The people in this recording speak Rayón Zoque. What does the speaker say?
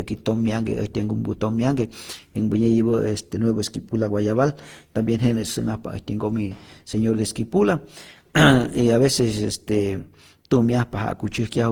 yä'ki tom'myanhke äjtyä nkumku, tom'myanhke yänhpä nyäyipä' este nuevo esquipula guayabal, tambien jenä sä'nhajpa äjtyä nkomi señor de esquipula y aveces este tu'myajpa ja'ku tzyäjkyaju